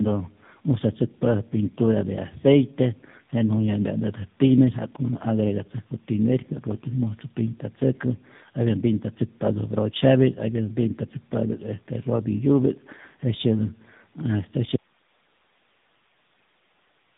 usatzäkpatät pintura de aceite jenä jujyampya'ntät je tiner ja'ku agregatzäjku tinerjik ja'kutyä musu pintatzäkä, hay vece mpintatzäkpatä brochapi'k, hay vece mpintatzäkpatä este rodillupi'k, jejtzyetä a este jejtzyetät